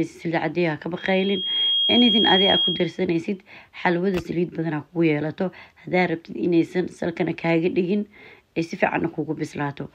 saliid cadday ha ka baqaylin anything adi a ku darsanaysid xalwada saliid badan ha kugu yeelato haddaa rabtid inaysan salkana kaaga dhigin ay si fiicanna kugu bislaato